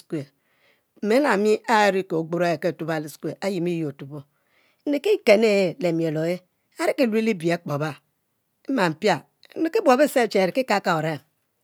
esukuel me ami ari ki ogburo ke atuba le sukuel ayimi yi otubo nri ki kenu e’ lemiel ohe, ariki lue libie akpoba, mma pia nriki buobo che ariki kaka orem